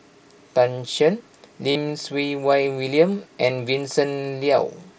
Tan Shen Lim Siew Wai William and Vincent Leow